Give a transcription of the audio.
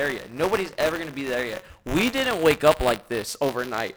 there yet. Nobody's ever going to be there yet. We didn't wake up like this overnight.